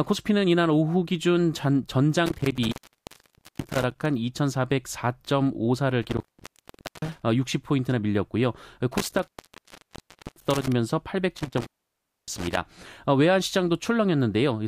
코스피는 이날 오후 기준 전장 2,404.54를 60포인트나 어, 밀렸고요. 떨어지면서 807.93을 외환시장도 출렁였는데요.